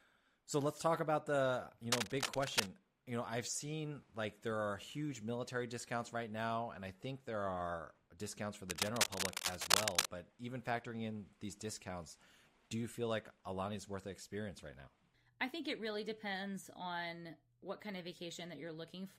So let's talk about the you know big question. You know I've seen like there are huge military discounts right now, and I think there are discounts for the general public as well. But even factoring in these discounts, do you feel like Aulani's worth the experience right now? I think it really depends on what kind of vacation that you're looking